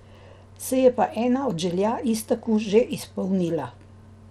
Se je pa ena od želja Iztoku že izpolnila.